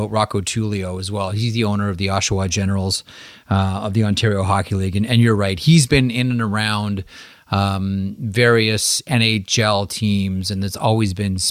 Rocco Tullio as well, he's the owner of the Oshawa Generals uh, of the Ontario Hockey League, and, and you're right, he's been in and around um, various NHL teams, and it's always been